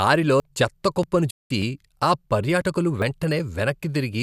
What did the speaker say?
దారిలో చెత్త కుప్పను చూసి ఆ పర్యాటకులు వెంటనే వెనక్కు తిరిగి